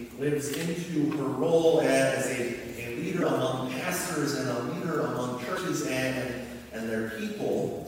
lives into her role as a, a leader among pastors and a leader among churches and, and their people,